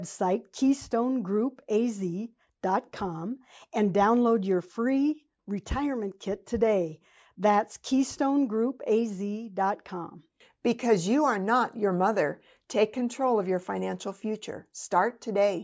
website, keystonegroupaz.com, and download your free retirement kit today that's KeystoneGroupAZ.com. Because you are not your mother, take control of your financial future. Start today.